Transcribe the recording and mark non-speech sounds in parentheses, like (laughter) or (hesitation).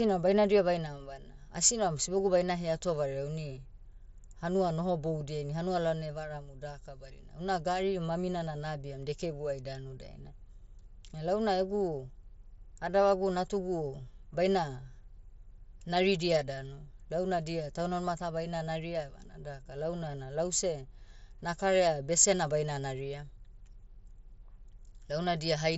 naram baina diho bainam bana, asi naram sibogu baina heato vareai uni, hanua nohoboudia ini hanua lalonai evaramu daka badina una gari mamina na nabiam dekeguai danu dainai. (hesitation) launa egu, adavagu natugu, baina, naridia danu. Launa dia taunmanima ta baina naria evana daka launa na lause, nakaraea besena baina naria. Launa dia haidia